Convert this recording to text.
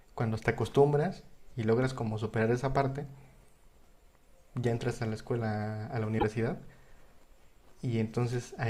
cuando te acostumbras y logras como superar esa parte, ya entras a la escuela, a la universidad, y entonces ahí